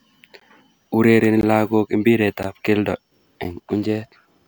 Urereni lagook impiretab keldo eng unjeet.